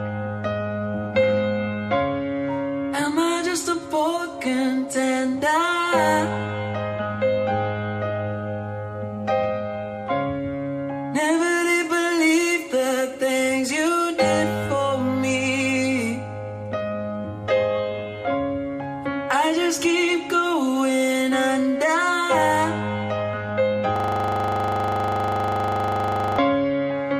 just keep going.